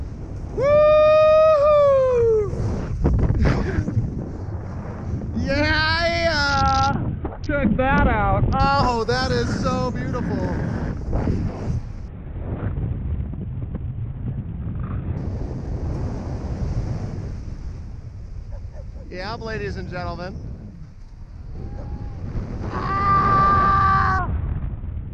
beautiful. Yeah, ladies and gentlemen.